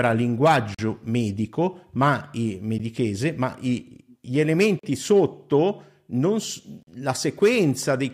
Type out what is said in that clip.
linguaggio medico, ma i, medichese, ma i, gli elementi sotto non, la sequenza dei